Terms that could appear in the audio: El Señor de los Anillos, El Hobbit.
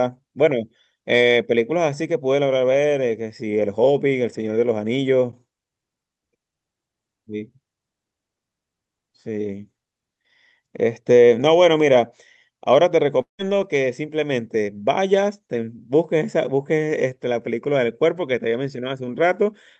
Bueno, eh, películas así que pude lograr ver, eh, que si El Hobbit, El Señor de los Anillos. Sí, sí. Este, no, bueno, mira, ahora te recomiendo que simplemente vayas, te busques esa, busques este, la película del cuerpo que te había mencionado hace un rato,